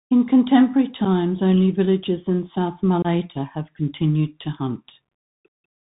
In contemporary times only villages in South Malaita have continued to hunt.